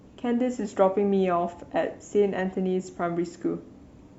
Kandice is dropping me off at Saint Anthony's Primary School